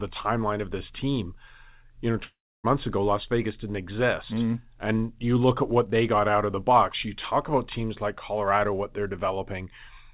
the timeline of this team. You know, months ago, Las Vegas didn't exist. Mm-hmm. And you look at what they got out of the box. You talk about teams like Colorado, what they're developing